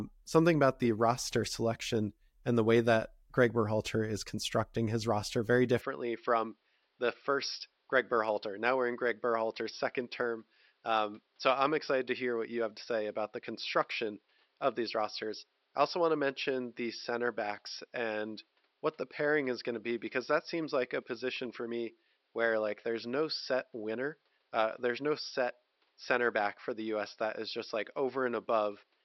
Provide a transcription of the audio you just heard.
something about the roster selection and the way that Gregg Berhalter is constructing his roster very differently from the first Gregg Berhalter. Now we're in Gregg Berhalter's second term. Um, so I'm excited to hear what you have to say about the construction of these rosters. I also want to mention the center backs and what the pairing is going to be because that seems like a position for me where like there's no set winner, uh, there's no set center back for the U.S. that is just like over and above